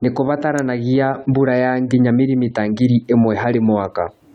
Nĩ kũbataranagia mbura ya nginya milimita ngiri ĩmwe harĩ mwaka.